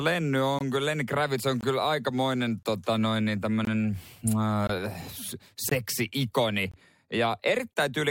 Lenny on kyllä, Lenny Kravitz on kyllä aikamoinen tota noin niin tämmönen äh, seksi-ikoni. Ja erittäin tyylikäs